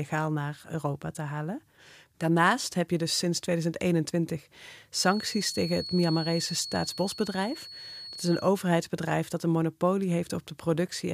legaal naar Europa te halen. Daarnaast heb je dus sinds 2021 sancties tegen het Myanmarese staatsbosbedrijf. Het is een overheidsbedrijf dat een monopolie heeft op de productie